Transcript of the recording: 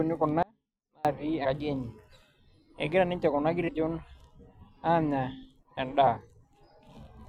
kuna natii enkaji eenye. Egira ninche kuuna kitejon aanya en'daa.